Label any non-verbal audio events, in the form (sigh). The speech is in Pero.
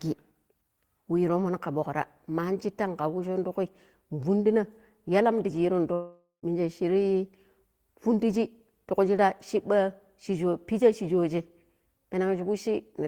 wu yu tomon ka ɓokra ma anjita kaujon ti kwi fuɗuna yalam di sheron ti minje shir fundiji ti ku shira shigba pija (hesitation) sh shojen penan ti fishi (unintelligible)